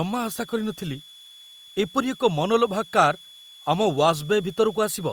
ଜମା ଆଶା କରି ନ ଥିଲି ଏପରି ଏକ ମନଲୋଭା କାର୍ ଆମ ୱାଶ୍ ବେ' ଭିତରକୁ ଆସିବ।